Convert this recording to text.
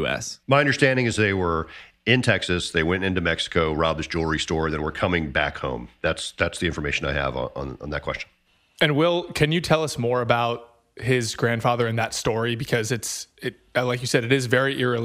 U.S.? My understanding is they were in Texas. They went into Mexico, robbed this jewelry store, then were coming back home. That's that's the information I have on, on, on that question. And Will, can you tell us more about his grandfather in that story because it's it uh, like you said it is very eerily